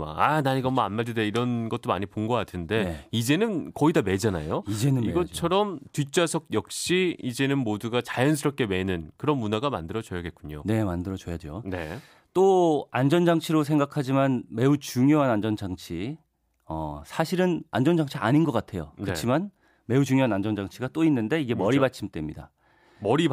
막, 아, 난 이거 뭐안 말도 돼. 이런 것도 많이 본 것 같은데, 네. 이제는 거의 다 매잖아요. 이제는 이것처럼 뒷좌석 역시 이제는 모두가 자연스럽게 매는 그런 문화가 만들어져야겠군요. 네, 만들어줘야죠. 네. 또 안전장치로 생각하지만 매우 중요한 안전장치, 어, 사실은 안전장치 아닌 것 같아요. 네. 그렇지만 네. 매우 중요한 안전장치가 또 있는데 이게 머리 받침대입니다. 머리